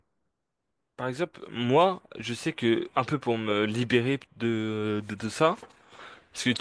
par exemple, moi, je sais que un peu pour me libérer de de, de ça, parce que tu